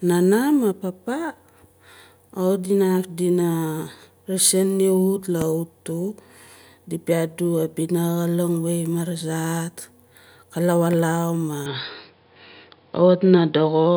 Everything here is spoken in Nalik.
nana maapapa kawit di naf dina resin ni wut la utu di piaat abma